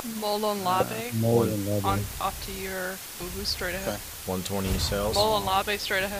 Molon uh, Labe. Uh, Molon Labe. On off to your boo boo straight ahead. Okay. 120 sails. Molon Labe straight ahead.